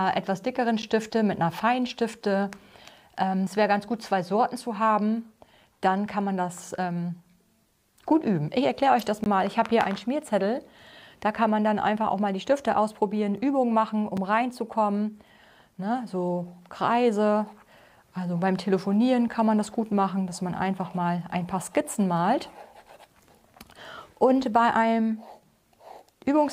einer etwas dickeren Stifte, mit einer feinen Stifte, ähm, es wäre ganz gut, zwei Sorten zu haben. Dann kann man das ähm, gut üben. Ich erkläre euch das mal. Ich habe hier einen Schmierzettel. Da kann man dann einfach auch mal die Stifte ausprobieren, Übungen machen, um reinzukommen. Ne? So Kreise. Also beim Telefonieren kann man das gut machen, dass man einfach mal ein paar Skizzen malt. Und bei einem Übungsheft